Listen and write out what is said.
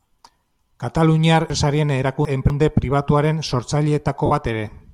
Kataluniar enpresarien erakunde pribatuaren sortzaileetako bat ere.